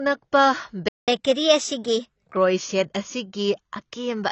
ꯅꯛꯄ ꯕꯦꯀꯦꯔꯤ ꯑꯁꯤꯒꯤ ꯀ꯭ꯔꯣꯏꯁꯦꯟꯠ ꯑꯁꯤꯒꯤ ꯑꯀꯦꯝꯕ